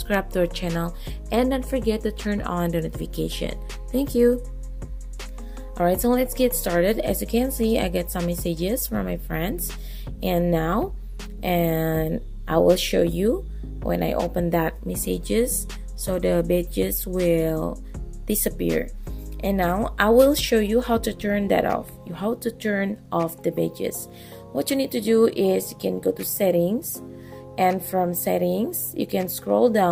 to our channel and don't forget to turn on the notification thank you alright so let's get started as you can see I get some messages from my friends and now and I will show you when I open that messages so the badges will disappear and now I will show you how to turn that off how to turn off the badges what you need to do is you can go to settings and from settings you can scroll down